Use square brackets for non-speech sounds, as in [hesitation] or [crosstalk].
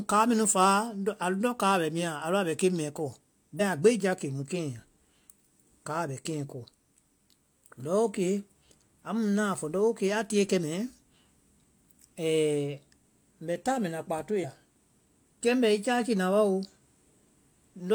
kaa mɛnu fáa? Ndɔ- ndɔ kaa bɛ mia wa amu a lɔ kaa bɛ keŋ mɛɛ kɔ, bɛmaã gbeja keŋ mu keŋɛ nya, kaa bɛ keŋɛ kɔɔ, ndɔ okee, amu na a fɔ ŋndɔ okee a tie kemɛɛ, [hesitation] mbɛ mbɛ na kpátoe la, kɛ mbɛ i chachi na wao, ndɔ